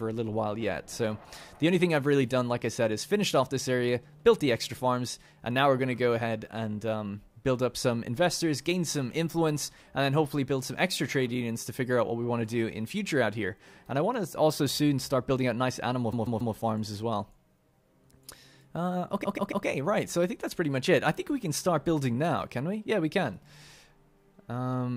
for a little while yet. So the only thing I've really done, like I said, is finished off this area, built the extra farms, and now we're going to go ahead and um, build up some investors, gain some influence, and then hopefully build some extra trade unions to figure out what we want to do in future out here. And I want to also soon start building out nice animal farms as well. Uh, okay, right, so I think that's pretty much it. I think we can start building now, can we? Yeah, we can. Um,